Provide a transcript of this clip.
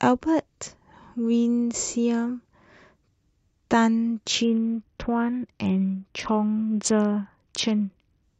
Albert Tan Chin Tuan and Chong Tze Chien